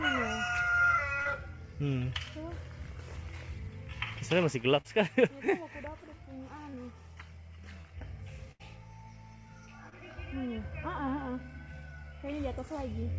nih ya. Hmm. Soalnya masih gelap sekali. Anu? Ah, ah, ah. Kayaknya di atas lagi.